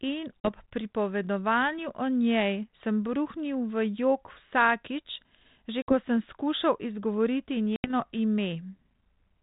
In ob pripovedovanju o njej sem bruhnil v jok vsakič, že sem skušal izgovoriti njeno ime.